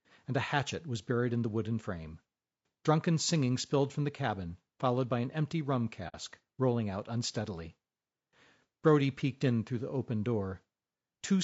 and a hatchet was buried in the wooden frame. Drunken singing spilled from the cabin, followed by an empty rum cask rolling out unsteadily. Brodie peeked in through the open door, Two